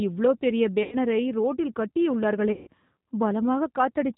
இவ்ளோ பெரிய பேனரை ரோட்டில் கட்டியுள்ளார்களே பலமாக காத்தடிச்சா